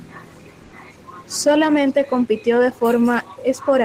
Solamente compitió de forma